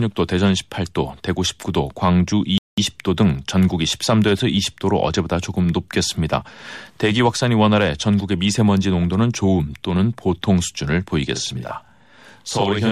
16도, 대전 18도, 대구 19도, 광주 20도 등 전국이 13도에서 20도로 어제보다 조금 높겠습니다. 대기 확산이 원활해 전국의 미세먼지 농도는 좋음 또는 보통 수준을 보이겠습니다. 서울의